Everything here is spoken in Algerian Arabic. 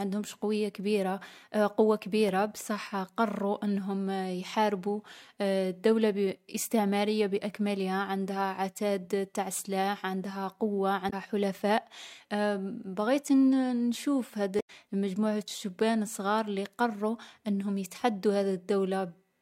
ماعندهومش قوية كبيرة، قوة كبيرة بالصح، قرو أنهم يحاربوا الدولة الاستعمارية بأكملها، عندها عتاد نتع سلاح عندها قوة عندها حلفاء بغيت ن-نشوف هاد مجموعة الشبان الصغار اللي قروا انهم يتحدوا هاد الدولة